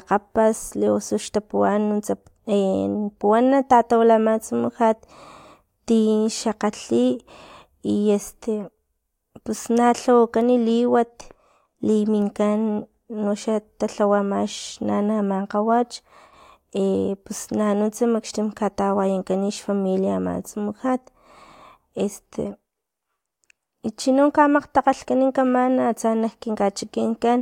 lakgapas osu lux tapuwan nuntsa puwan na tatawila ama tsumujat ti xakgatli i, pus na lhawakan liwat, liminkan unoxa talhawa max nana ama kgawach, pus nanuntsa makxtim katawayankan xfamilia ama tsumujat este chino kamakgtakgakgkani kaman atsa kin kachikinkan